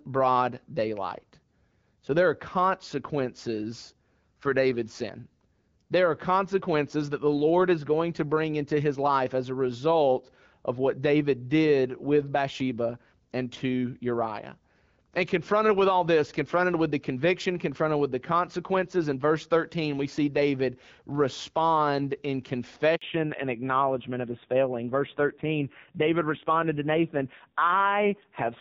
broad daylight. So there are consequences for David's sin. There are consequences that the Lord is going to bring into his life as a result of what David did with Bathsheba and to Uriah. And confronted with all this, confronted with the conviction, confronted with the consequences, in verse 13, we see David respond in confession and acknowledgement of his failing. Verse 13, David responded to Nathan, I have